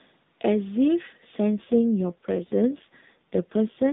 as if sensing your presence the person